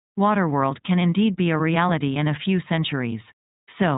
Waterworld can indeed be a reality in a few centuries. So,